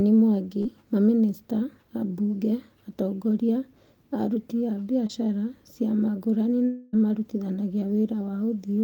Mwangi, mamĩnĩsta, ambunge, atongoria a aruti biacara, ciama ngũrani arĩa mararutithania wĩra wa ũthii